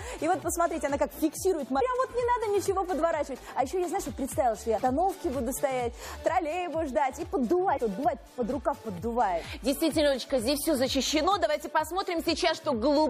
И вот посмотрите, она как фиксирует мою прям вот не надо ничего подворачивать. А еще я, знаешь, вот представила, что я остановке буду стоять, его ждать и поддувать Часто дувать под рукав поддувает. Действительно, Олечка, здесь все защищено. Давайте посмотрим сейчас, что голубой